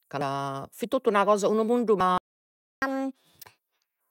ca non ch'aiat, fit totu una cosa, unu mundu meda